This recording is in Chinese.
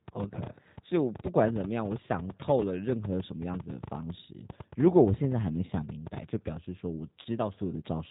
OK，所以我不管怎么样，我想透了任何什么样子的方式。如果我现在还没想明白，就表示说我知道所有的招